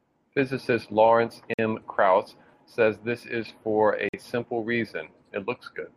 Physicist Lawrence M. Krauss says this is for a simple reason: it looks good.